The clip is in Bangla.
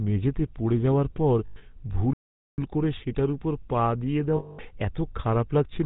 মেঝেতে পড়ে যাওয়ার পর ভুল করে সেটার ওপর পা দিয়ে দেওয়ায় এত খারাপ লাগছিল